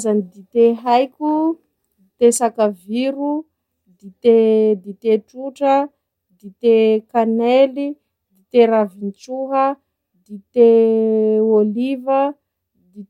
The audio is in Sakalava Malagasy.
dite haiko: the sakaviro, dite dite trotra, dite kanely, dite ravin-tsoha, dite ôliva, dite